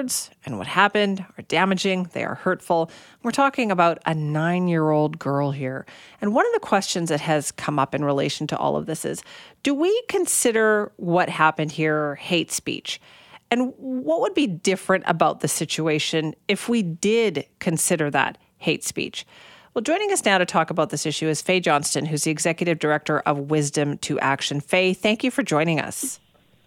and what happened are damaging, they are hurtful. We're talking about a nine year old girl here. And one of the questions that has come up in relation to all of this is do we consider what happened here hate speech? And what would be different about the situation if we did consider that hate speech? Well, joining us now to talk about this issue is Fae Johnston, who's the executive director of Wisdom to Action. Fae, thank you for joining us.